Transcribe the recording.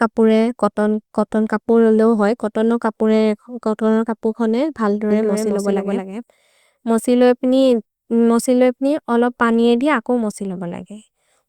कपुरे, कतन् कपुर् दो होइ, कतनो कपुरे, कतनो कपुर् खोनेर्, भल् दोरे मोसिलो बोलगे। मोसिलो एप्नि, मोसिलो एप्नि, अलो पनि एदि अको मोसिलो बोलगे।